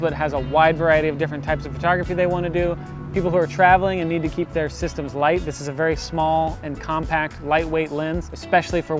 but has a wide variety of different types of photography they wanna do, people who are traveling and need to keep their systems light. This is a very small and compact, lightweight lens, especially for